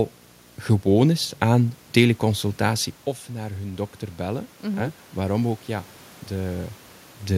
gewoon is aan teleconsultatie of naar hun dokter bellen. Mhm. Hè? Waarom ook ja, de, de